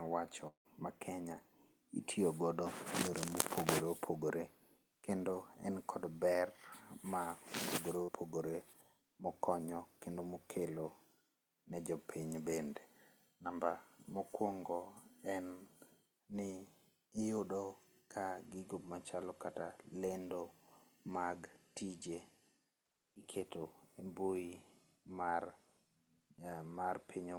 owacho ma Kenya itiyo godo e yore ma opogore opogore kendo en kod ber ma opogore opogore mokonyo kendo mokelo ne jopiny bende. Namba mokuongo en ni iyudo ka gigo machalo kata lendo mag tije iketo e mbui mar, mar piny